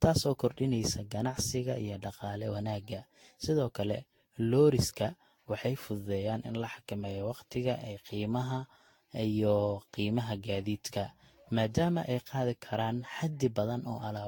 taas oo kordhinaysa ganacsiga iyo dhaqaale wanaagga. Sidoo kale, lorries ka waxay fududeeyaan in la xakameeyo waqtiga ee qiimaha iyo qiimaha gaadiidka, maadaama ay qaadi karaan xaddi badan oo alaabo